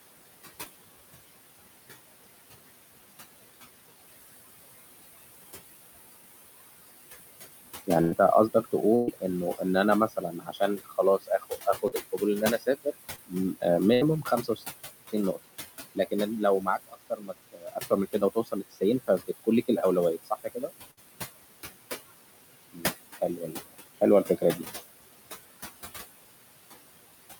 يعني انت قصدك تقول انه ان انا مثلا عشان خلاص اخد اخد القبول ان انا اسافر مينيمم 65 نقطة لكن لو معاك اكتر مك... آه، اكتر من كده وتوصل ل 90 فبتكون لك الأولوية صح كده؟ امم حلوه ال... حلوه الفكرة دي